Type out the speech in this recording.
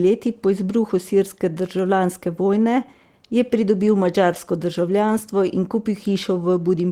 leti, po izbruhu sirske državljanske vojne, je pridobil madžarsko državljanstvo in kupil hišo v